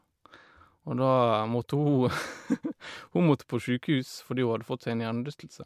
Og da måtte hun hun måtte på sjukehus fordi hun hadde fått seg en hjernerystelse.